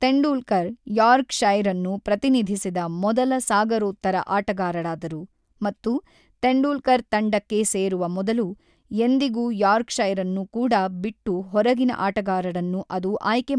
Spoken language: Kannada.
ತೆಂಡೂಲ್ಕರ್ ಯಾರ್ಕ್‌ಷೈರ್ ಅನ್ನು ಪ್ರತಿನಿಧಿಸಿದ ಮೊದಲ ಸಾಗರೋತ್ತರ ಆಟಗಾರರಾದರು ಮತ್ತು ತೆಂಡೂಲ್ಕರ್ ತಂಡಕ್ಕೆ ಸೇರುವ ಮೊದಲು ಎಂದಿಗೂ ಯಾರ್ಕ್‌ಷೈರ್ ನ್ನು ಕೂಡ ಬಿಟ್ಟು ಹೊರಗಿನ ಆಟಗಾರರನ್ನು ಅದು ಆಯ್ಕೆ